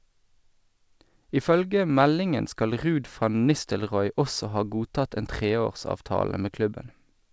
Ifølge meldingen skal Ruud van Nistelrooy også ha godtatt en treårsavtale med klubben.